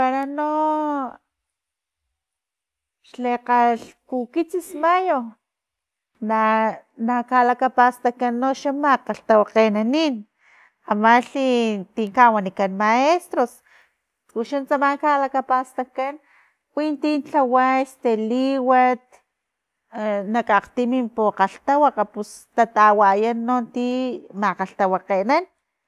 no xlekgalhkukitsis mayo na- nakalakapastakan xa makgalhtawakgenanin amalhi ti kawanikan maestros uxan tsama kalakapastajkan winti lhawa este liwat e nakakgtimi pukgalhtawakg pus tatawayan non ti makgalhtawakgenan